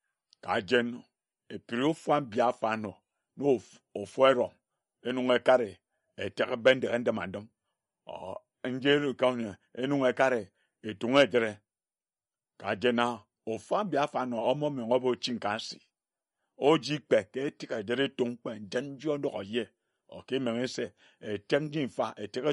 kajen etu mfam mbi afarnor wof ofu erom enong ekare eteke Bendeghe ndima ndim orr nji eru kane enonge ekare etung ejire kajena ofam mbi afarno omomongo oborchin ka nsi oji kpe ka etek ejire etung kpe njin nji onongor oje okimenge se etek njifa eteke